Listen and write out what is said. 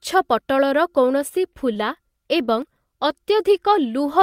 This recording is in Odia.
ସ୍ୱଚ୍ଛପଟ୍ଟଳର କୌଣସି ଫୁଲା ଏବଂ ଅତ୍ୟଧିକ ଲୁହରୁ